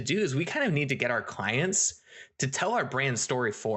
do is we kind of need to get our clients to tell our brand story for